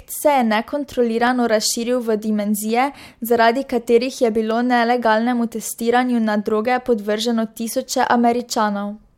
se je nekontrolirano razširil v dimenzije, zaradi katerih je bilo nelegalnemu testiranju na droge podvrženo tisoče Američanov.